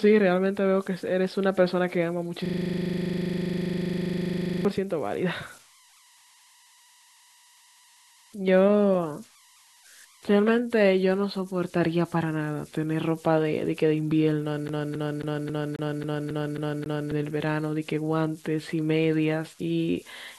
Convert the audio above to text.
sí, realmente veo que eres una persona que ama muchísimo 100% válida. Yo Realmente yo no soportaría para nada tener ropa de, de que de invierno, en en el verano, de que guantes y medias y,